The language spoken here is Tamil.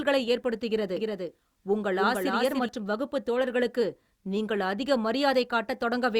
ஏற்படுத்துகிறது, உங்கள் ஆசிரியர் மற்றும் வகுப்பு தோழர்களுக்கு நீங்கள் அதிக மரியாதை காட்டத் தொடங்க